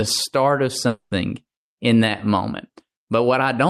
start of something in that moment. But what I don't